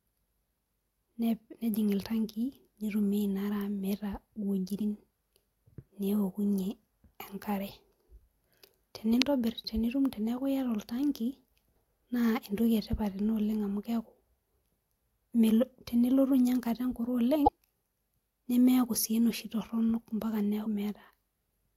nejing ilntangii peyiee itumiae teekuu iyaata olntangii naa kisidai amuu tenelotuu enkata enkuree oleng naa milau enkaree